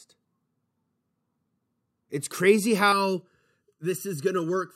It's crazy how this is going to work